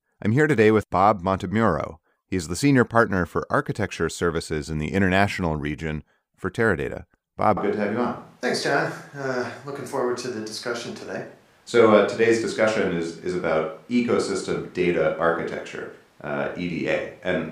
I'm here today with Bob Montemurro. He's the senior partner for architecture services in the international region for Teradata. Bob, good to have you on. Thanks, John. Uh, looking forward to the discussion today. So uh, today's discussion is is about ecosystem data architecture, uh, EDA, and